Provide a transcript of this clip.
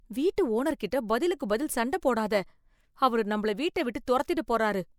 வீட்டு ஓனர்கிட்ட பதிலுக்கு பதில் சண்ட போடாத. அவரு நம்மள வீட்ட விட்டு துரத்திடப் போறாரு.